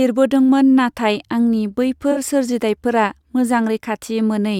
लिरबोदोंमोन नाथाय आंनि बैफोर सोरजिथायफोरा मोजां रैखाथि मोनै.